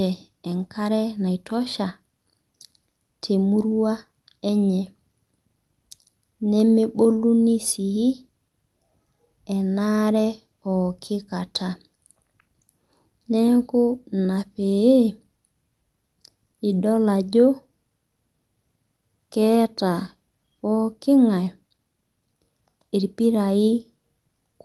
enkare nai tosha temurua enye. Nemeboluni sii enaare pooki kata. Neeku ina pee, idol ajo keeta pooking'ae irpirai